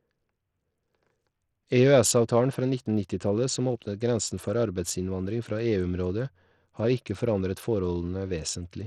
EØS-avtalen fra 1990-tallet som åpnet grensen for arbeidsinnvandring fra EU-området, har ikke forandret forholdene vesentlig.